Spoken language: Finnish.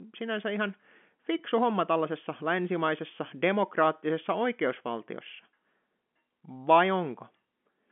sinänsä ihan fiksu homma tällaisessa länsimaisessa demokraattisessa oikeusvaltiossa. Vai onko?